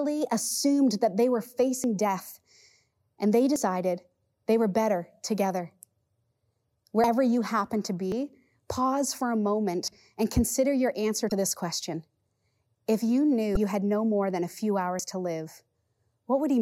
assumed that they were facing death, and they decided they were better together. Wherever you happen to be, pause for a moment and consider your answer to this question. If you knew you had no more than a few hours to live, what would